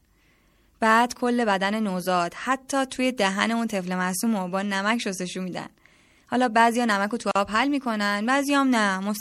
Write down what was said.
بعد کل بدن نوزاد حتی توی دهن اون طفل معصوم و با نمک شستشو میدن حالا بعضیا نمک رو تو آب حل میکنن بعضیام نه مستقیم